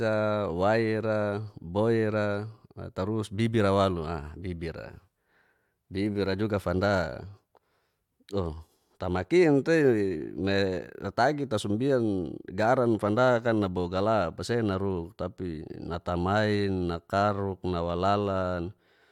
waira. boira, tarus bibira walu a bibi'ra, bibi'ra juga fanda oh tamakin tei me tatagi tasumbian garan fanda kan nabo galap'a sei naruk tapi natamain nakaruk nawa lalan